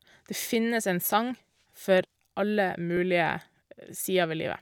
Det finnes en sang for alle mulige sider ved livet.